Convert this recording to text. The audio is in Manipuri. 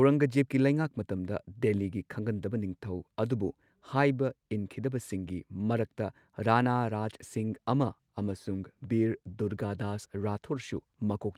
ꯑꯧꯔꯪꯒꯖꯦꯕꯀꯤ ꯂꯩꯉꯥꯛ ꯃꯇꯝꯗ, ꯗꯦꯜꯂꯤꯒꯤ ꯈꯪꯒꯟꯗꯕ ꯅꯤꯡꯊꯧ ꯑꯗꯨꯕꯨ ꯍꯥꯏꯕ ꯏꯟꯈꯤꯗꯕꯁꯤꯡꯒꯤ ꯃꯔꯛꯇ ꯔꯥꯅꯥ ꯔꯥꯖ ꯁꯤꯡꯍ ꯑꯃ ꯑꯃꯁꯨꯡ ꯕꯤꯔ ꯗꯨꯔꯒꯥꯗꯥꯁ ꯔꯥꯊꯣꯔꯁꯨ ꯃꯀꯣꯛ